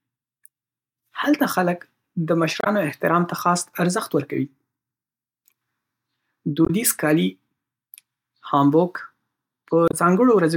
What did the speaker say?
هلته خلک د مشرانو احترام ته خاص ارزښت ورکوي. دودیز کالي "هانبوک" په ځانګړو ورځو